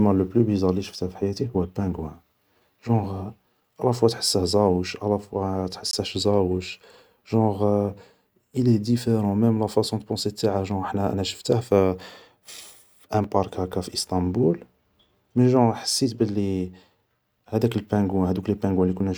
لانيمال لو بلو بيزار اللي شفته في حياتي هو البانقوان, جوزغ الافوا تحسه زاوش, الافوا ما تحسهش زاوش, جونغ الي ديفيرون مام لا فاصون دو بونصي تاعه, جونغ حنا انا شفته في ان بارك هاكا في إسطنبول, مي جونر حسيت بلي هداك البانقوان هدوك لي بانقوان لي كنا